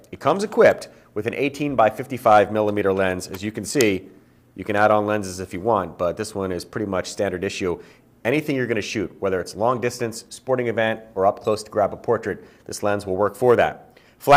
It comes equipped with an 18 by 55 millimeter lens. As you can see, you can add on lenses if you want, but this one is pretty much standard issue. Anything you're going to shoot, whether it's long distance, sporting event, or up close to grab a portrait, this lens will work for that.